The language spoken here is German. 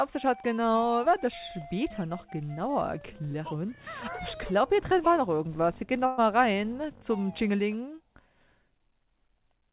auf sich hat, genau, werde das später noch genauer erklären. Aber ich glaube, hier drin war noch irgendwas. Wir gehen noch mal rein zum Jingeling.